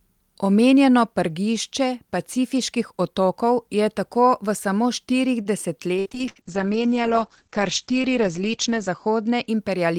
Omenjeno prgišče pacifiških otokov je tako v samo štirih desetletjih zamenjalo kar štiri različne zahodne